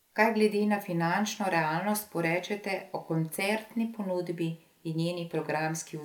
Kaj glede na finančno realnost porečete o koncertni ponudbi in njeni programski